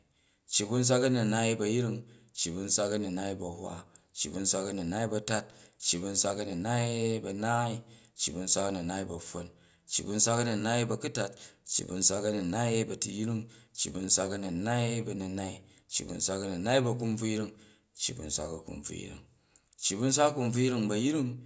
cci bu̱ nswak a̱nunai bu̱ a̱yring, cci bu̱ nswak a̱nunai bu̱ a̱hwa, bu̱ nswak a̱nunai bu̱ a̱tat, cci bu̱ nswak a̱nunai bu̱ a̱naai, cci bu̱ nswak a̱nunai bu̱ a̱pffon, cci bu̱ nswak a̱nunai bu̱ a̱kutat, cci bu̱ nswak a̱nunai bu̱ a̱tuyring cci bu̱ nswak a̱nunai bu̱ a̱munai cci bu̱ nswak a̱nunai bu̱ a̱kunbvuyring cci bu̱ nswak a̱kunbvuyring bu̱ a̱yring